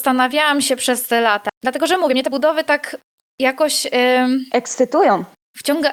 zastanawiałam się przez te lata, dlatego że mówię, mnie te budowy tak jakoś. ekscytują. Wciąga